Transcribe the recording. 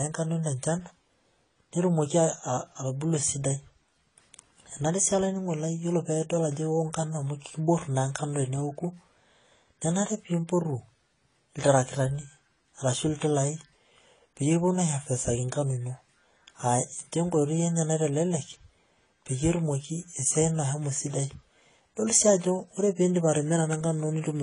nkano ino enchan amu kiboru teneoku enare pimpotu oltarakita ashu intilai peeponu aihavestaki nkano ino ninye enkoitoi naitelelek pelo enkoitoi esidai idol si ajo ore pindip atimira nkano nitum